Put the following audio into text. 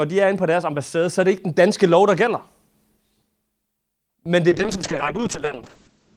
de er inde på deres ambassade, så er det ikke den danske lov, der gælder. Men det er dem, som skal række ud til landet.